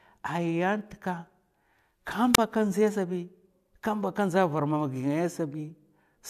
ai ant ka, kaba ka ndziyz sabi, ka mba ka ndza a'var mamagi ngaya sabi,